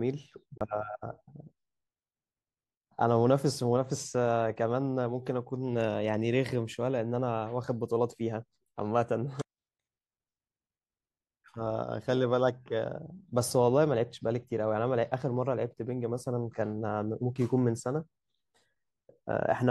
جميل منافس منافس آه، كمان ممكن اكون آه، يعني رخم شويه لان انا واخد بطولات فيها عامه فخلي بالك آه، بس والله ما لعبتش بقالي كتير قوي يعني انا ما لعب- اخر مره لعبت بينج مثلا كان آه، ممكن يكون من سنه آه،